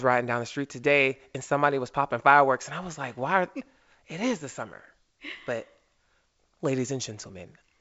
riding down the street today and somebody was popping fireworks and I was like, "Why it is the summer." But ladies and gentlemen,